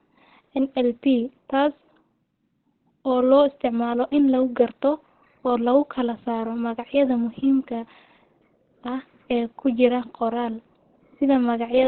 NLP, taas oo loo isticmaalo in lagu garto oo lagu kalasaaro magacyada muhiimka ah ee ku jira qoraal sida magacyada,